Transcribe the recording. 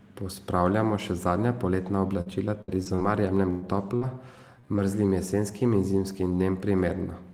Pospravljamo še zadnja poletna oblačila ter iz omar jemljemo topla, mrzlim jesenskim in zimskim dnem primerna.